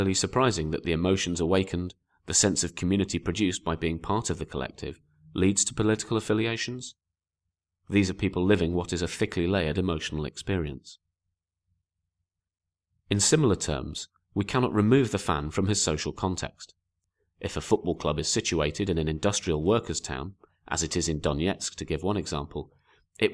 surprising that the emotions awakened, the sense of community produced by being part of the collective, leads to political affiliations? These are people living what is a thickly layered emotional experience. In similar terms, we cannot remove the fan from his social context. If a football club is situated in an industrial workers' town, as it is in Donetsk to give one example, it